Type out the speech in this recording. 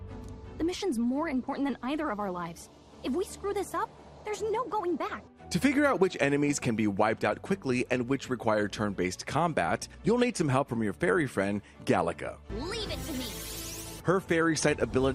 The mission's more important than either of our lives. If we screw this up, there's no going back. To figure out which enemies can be wiped out quickly and which require turn-based combat, you'll need some help from your fairy friend, Gallica. Leave it to me! Her fairy sight abilities